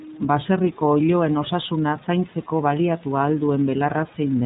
Baserriko oiloen osasuna zaintzeko baliatu ahal duen belarra zein